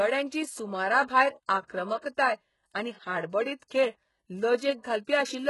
खेळगड्यांची सुमराभायर आक्रमकताय आनी हाडबडीत खेळ लजेक घालपी आशल्लो